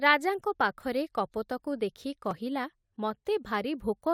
ରାଜାଙ୍କ ପାଖରେ କପୋତକୁ ଦେଖି କହିଲା, ମତେ ଭାରି ଭୋକ